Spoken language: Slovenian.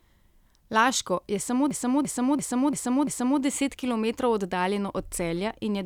Laško je samo deset kilometrov oddaljeno od Celja in je